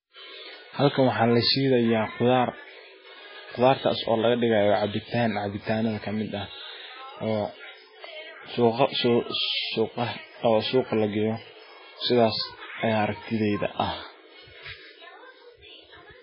Halkan waxa lashidayaa khudaar, khudartas oo laga dhigaya cabitan oo cabitanadha kamid ah oo suqa lageyo sidhas ayaa aragtideyda ah.